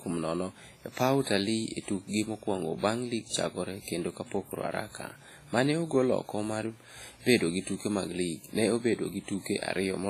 kuom nono e paw Utalii e tukgi mokwongo bang' lig chakore kendo kapok Ruaraka, ma ne ogol oko mar bedo gi tuke mag lig, ne obedo gi tuke ariyo